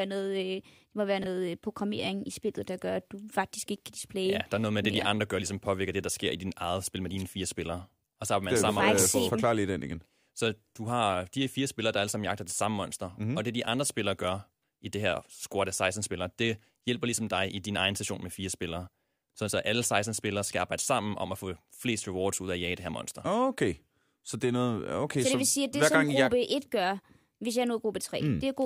noget, øh, det må være noget øh, programmering i spillet, der gør, at du faktisk ikke kan displaye. Ja, der er noget med det, mere. de andre gør, ligesom påvirker det, der sker i din eget spil med dine fire spillere. Og så har man det, sammen... Øh, for, forklar lige den igen. Så du har de her fire spillere, der alle sammen jagter det samme monster, mm-hmm. og det, de andre spillere gør i det her squad af 16 spillere, det hjælper ligesom dig i din egen session med fire spillere. Så, så alle 16 spillere skal arbejde sammen om at få flest rewards ud af at jage det her monster. Okay. Så det er noget... Okay, så, det vil sige, at det, som gruppe jeg... 1 gør, hvis jeg nu er gruppe 3. Mm. Det er gruppe